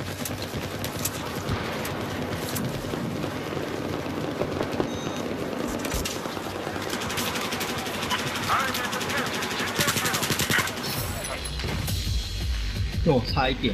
差一点，